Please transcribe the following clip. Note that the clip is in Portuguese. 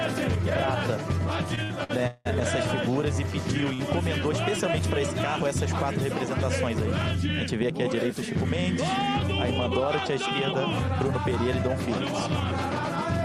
trata né, essas figuras e pediu, encomendou especialmente para esse carro essas quatro representações aí. A gente vê aqui à direita o Chico Mendes, a irmã Dorothy, à esquerda Bruno Pereira e Dom Phillips.